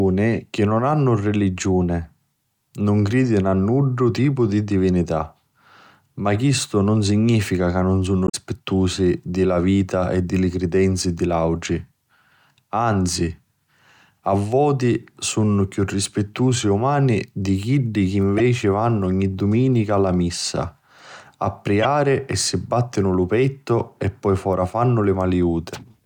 pirsuni chi nun hannu religioni, nun cridinu a nuddu tipu di divinità ma chistu nun significa chi nun sunnu rispittusi di la vita e di li cridenzi di l'autri. Anzi, a li voti, sunnu chiù rispittusi e umani di chiddi chi nveci vannu ogni duminica a la missa a prijari e si battinu lu pettu e poi fora fannu li maliuti.